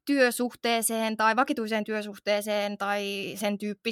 työsuhteeseen tai vakituiseen työsuhteeseen tai sen tyyppisiin